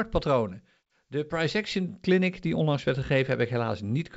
chartpatronen. De Price Action Clinic die onlangs werd gegeven heb ik helaas niet